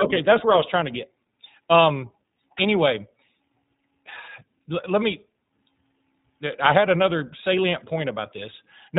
okay. That's where I was trying to get. Um, anyway, l- let me. I had another salient point about this.